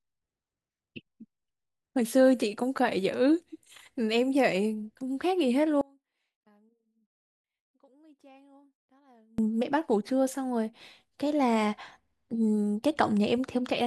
hồi xưa chị cũng khỏe dữ Ừ, Em vậy không khác gì hết luôn mẹ bắt ngủ trưa xong rồi cái là ừm, cái cổng nhà em thì không chạy